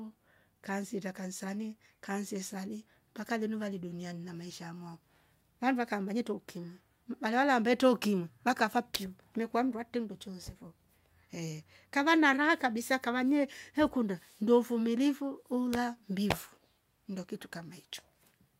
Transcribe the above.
kansira kansani kanze sani mpaka le nonga li duniani na maisha mwo hamva ka mbanye tuokima malal mbetokiima nakafa kio kunukwa ndawate ndo chooza vo ehh kava narara kabisa kavanie hekunda ndo ufumilifu ula mbivu ndo kitu kama icho